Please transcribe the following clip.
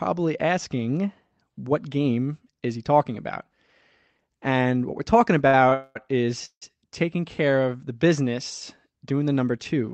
probably asking, what game is he talking about? And what we're talking about is taking care of the business, doing the number two.